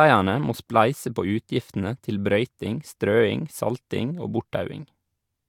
Hytteeierne må spleise på utgiftene til brøyting, strøing, salting og borttauing.